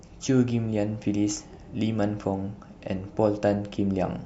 Chew Ghim Lian Phyllis Lee Man Fong and Paul Tan Kim Liang